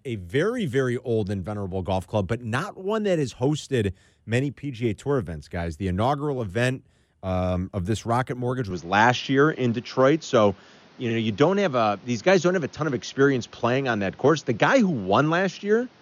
a very, very old and venerable golf club, but not one that has hosted many PGA Tour events, guys. The inaugural event um, of this Rocket Mortgage was last year in Detroit. So, you know, you don't have a, these guys don't have a ton of experience playing on that course. The guy who won last year